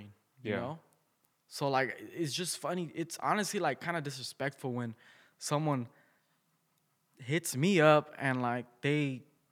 you yeah. know. So like it's just funny. It's honestly like kind of disrespectful when someone hits me up and like they